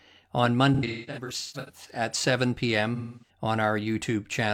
on Monday, December 7th at 7 p.m on our YouTube channel.